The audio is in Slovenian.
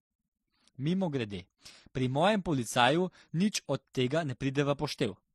Mimogrede, pri mojem policaju nič od tega ne pride v poštev.